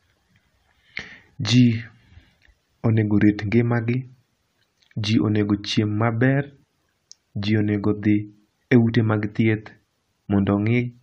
Ji onego orit ngima gi, ji onego ochiem maber, ji onego odhi e ute mag thieth mondo ong'i